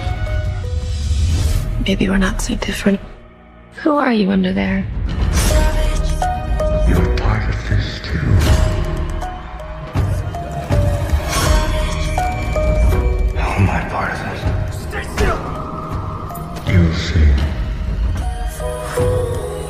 Maybe we're not so different. Who are you under there? You're part of this too. How am I part of this? Stay still! You'll see. Oh,